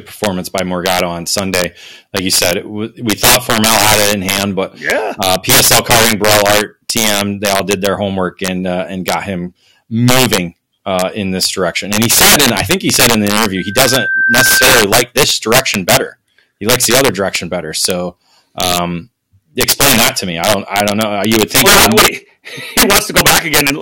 performance by Morgado on Sunday. Like you said, we thought Formal had it in hand, but yeah, uh, PSL Karting, Birel ART, TM, they all did their homework and uh, and got him moving uh, in this direction. And he said, and I think he said in the interview, he doesn't necessarily like this direction better. He likes the other direction better. So, um, explain that to me. I don't, I don't know. Uh, you would think well, he wants to go back again and,